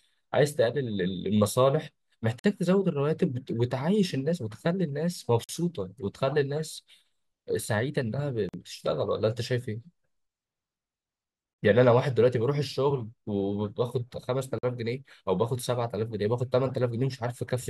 عايز تقلل ال- المصالح محتاج تزود الرواتب وت- وتعيش الناس وتخلي الناس مبسوطه وتخلي الناس سعيده انها بتشتغل ولا انت شايف ايه؟ يعني انا واحد دلوقتي بروح الشغل وباخد 5000 جنيه او باخد 7000 جنيه باخد 8000 جنيه مش عارف اكفي